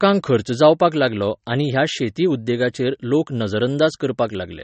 लोकांक खर्च जावपाक लागलो आनी ह्या शेती उद्देगाचेर लोक नजरअंदाज करपाक लागले